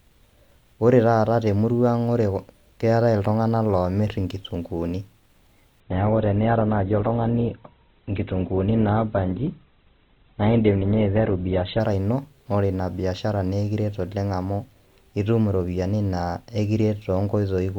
ore taata te murua aang keetai iltung'anak loomir inkitunkuuni neeku teniata naaji oltung'ani inkitunkuuni naabaji naa indiim aiteru biashara ino naa ore ina biashara naa ekiret amu ore ina biashara ino itum iropiyiani naa ekiret toonkoitoi